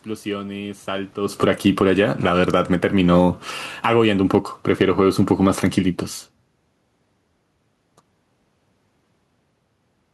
explosiones, saltos por aquí y por allá. La verdad me terminó agobiando un poco. Prefiero juegos un poco más tranquilitos.